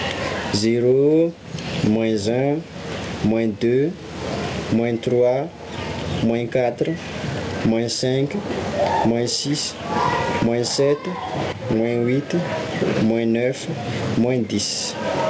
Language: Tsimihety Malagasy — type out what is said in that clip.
Zero, moins un, moins deux, moins trois, moins quatre, moins cinq, moins six, moins sept, moins huit, moins neuf, moins dix.